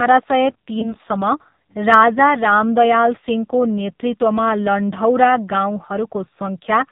सय तिनसम्म, राजा रामदयाल सिंहको नेतृत्वमा लन्ढौरा गाउँहरूको सङ्ख्या